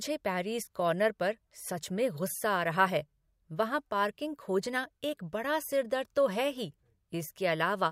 पैरीज़ कॉर्नर पर सच में गुस्सा आ रहा है। वहाँ पार्किंग खोजना एक बड़ा सिर दर्द तो है ही, इसके अलावा